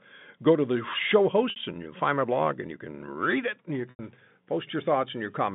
go to the show hosts and you'll find my blog and you can read it and you can post your thoughts and your comments.